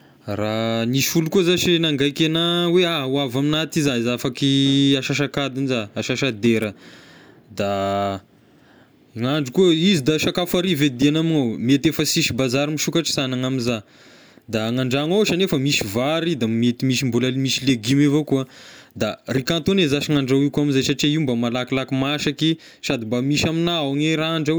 Raha nisy olo koa zashy nangaiky agnah hoe ah hoavy amigna aty za izy afaky asasak'adiny za, asasa-dera, da nahadro- koa izy da sakafo hariva e diany amignao mety efa sisy bazary misokatra sana ny amiza, da ny an-dragno ao sha anefa misy vary da mety misy mbola misy legioma avao koa, da riz cantonnais zashy no andrahoiko amizay satria io mba malakilaky masaky, sady mba misy amigna ao gne raha andrahoy